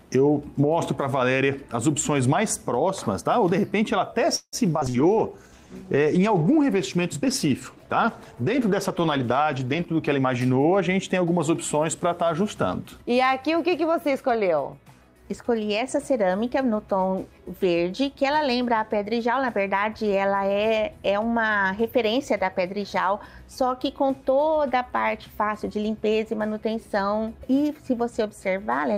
eu mostro para a Valéria as opções mais próximas, tá? Ou de repente ela até se baseou é, em algum revestimento específico, tá? Dentro dessa tonalidade, dentro do que ela imaginou, a gente tem algumas opções para estar tá ajustando. E aqui o que, que você escolheu? Escolhi essa cerâmica no tom verde, que ela lembra a Pedrijal, na verdade ela é, é uma referência da Pedrijal, só que com toda a parte fácil de limpeza e manutenção. E se você observar,